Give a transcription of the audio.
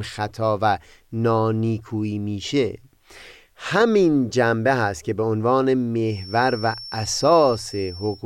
خطا و نانیکویی میشه همین جنبه هست که به عنوان محور و اساس حقوق